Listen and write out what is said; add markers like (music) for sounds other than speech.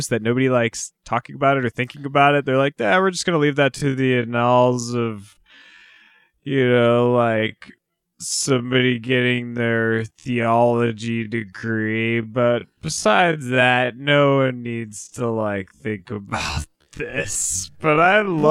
that nobody likes talking about it or thinking about it. They're like, "Yeah, we're just going to leave that to the annals of, you know, like somebody getting their theology degree." But besides that, no one needs to like think (laughs) about this. But I love